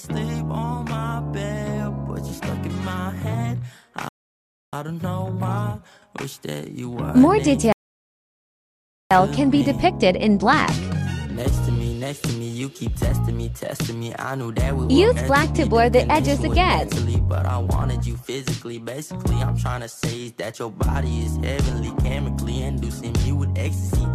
sleep on my bed but you're stuck in my head. I don't know why. Wish that you were. More detail can be depicted in black. Next to me, next to me, you keep testing me, testing me. I knew that we Use black to blur the edges again. Mentally, but I wanted you physically. Basically, I'm trying to say is that your body is heavenly, chemically inducing me with ecstasy.